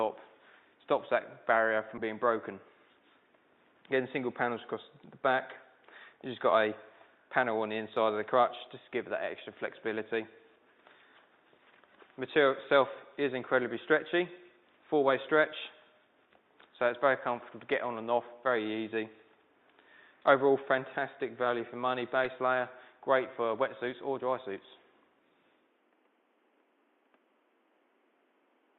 top, stops that barrier from being broken. Again, single panels across the back. You've just got a panel on the inside of the crutch just to give it that extra flexibility. Material itself is incredibly stretchy, four-way stretch, so it's very comfortable to get on and off, very easy. Overall, fantastic value for money base layer, great for wetsuits or dry suits.